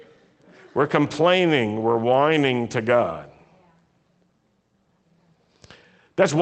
We're complaining. We're whining to God. That's